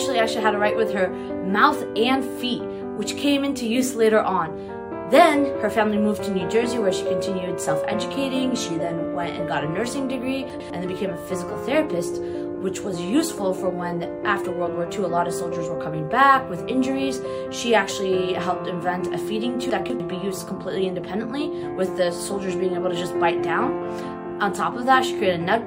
actually how to write with her mouth and feet, which came into use later on. Then her family moved to New Jersey where she continued self educating. She then went and got a nursing degree and then became a physical therapist, which was useful for when, after World War II, a lot of soldiers were coming back with injuries. She actually helped invent a feeding tube that could be used completely independently, with the soldiers being able to just bite down. On top of that, she created a neck,